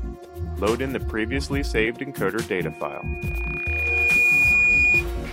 Load in the previously saved encoder data file